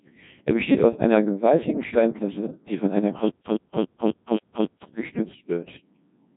Er besteht aus einer gewaltigen Steinplatte, die von einer Konstruktion gestützt wird.